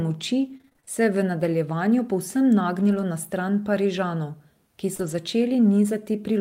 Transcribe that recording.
moči se je v nadaljevanju povsem nagnilo na stran Parižanov, ki so začeli nizati